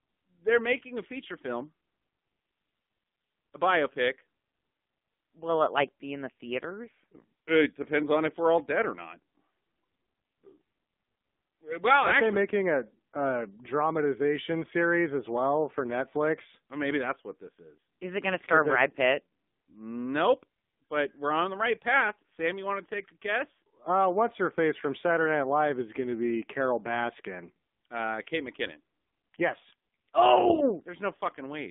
they're making a feature film, a biopic. Will it like be in the theaters? It depends on if we're all dead or not. Well, aren't they making a a dramatization series as well for Netflix. Or maybe that's what this is. Is it going to star it- Brad Pitt? Nope. But we're on the right path. Sam, you want to take a guess? Uh, what's her face from Saturday Night Live is going to be Carole Baskin. Uh, Kate McKinnon. Yes. Oh, There's no fucking way,